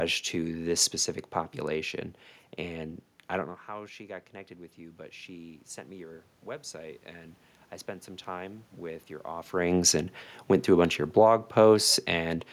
to this specific population? And I don't know how she got connected with you, but she sent me your website and I spent some time with your offerings and went through a bunch of your blog posts and